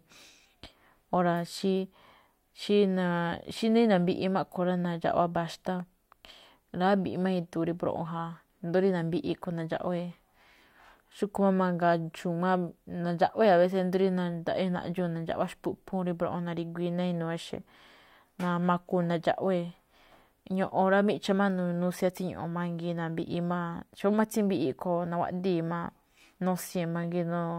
Óra̱ xí-xí na̱mbiꞌi máꞌ a̱ꞌkhue̱n rá, na̱ndxa̱ꞌwá mba̱xtá, rá mbiꞌi máꞌ iduu̱ ja. Indo̱ó rí na̱mbiꞌi máꞌ a̱ꞌkhue̱n nandxaꞌwee̱. Xúꞌkhue̱n máꞌ mangaa xu̱wán nandxaꞌwee̱ ído̱ rí naꞌdxuu̱n nandxaꞌwá xpu̱ꞌphún rí mbroꞌon na̱ri̱guii̱ ná inuu exe̱, namakuu̱ nandxawée̱. Ño̱ꞌo̱n rá, miꞌcha̱ máꞌ nusian tsí ño̱ꞌo̱n mangiin, na̱mbiꞌi máꞌ, xóó máꞌ tsimbiꞌi a̱ꞌkhue̱n, nawaꞌdii̱ máꞌ, nosie̱n mangii̱n.